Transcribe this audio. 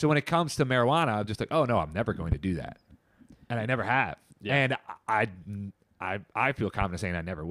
So when it comes to marijuana, I'm just like, oh no, I'm never going to do that, and I never have, yeah. and I, I, I feel confident saying I never